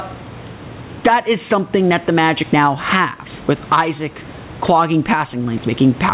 that is something that the Magic now have with Isaac clogging passing lanes, making